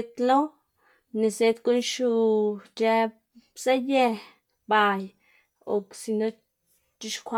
git lo, nizëd guꞌn xiu ic̲h̲ë pzaꞌyë, bay o sino c̲h̲ikwaꞌ